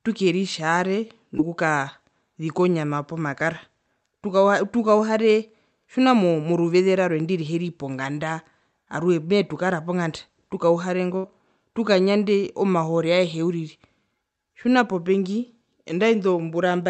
tukeritjaare nokuka zika onyama yopomakara tukaatukauhare tjina moruveze rwarwe ndiriheri ponganda aruhe mehee tukara ponganda tukauhare ngo tukanyande omahore aehe uriri tjina popengi andae indo zombura mbari